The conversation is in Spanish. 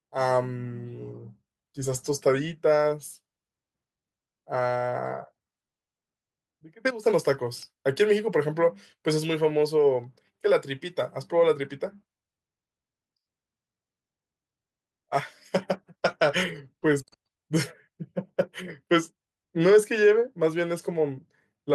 am, quizás tostaditas. Ah, ¿de qué te gustan los tacos? Aquí en México, por ejemplo, pues es muy famoso que la tripita. ¿Has probado la tripita? Ah, pues, pues no es que lleve, más bien es como la